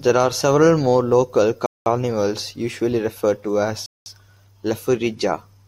There are several more local carnivals usually referred to as Laufarija.